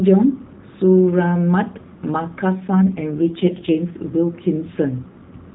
Jong Suratman Markasan and Richard James Wilkinson